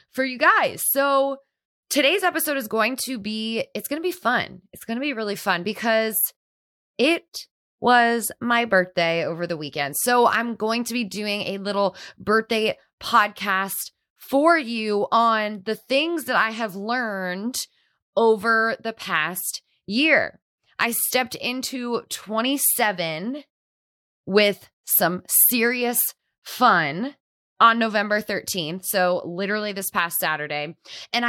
for you guys. So, today's episode is going to be it's going to be fun. It's going to be really fun because it was my birthday over the weekend. So, I'm going to be doing a little birthday podcast for you on the things that I have learned over the past year. I stepped into 27 with some serious fun on November 13th. So, literally this past Saturday. And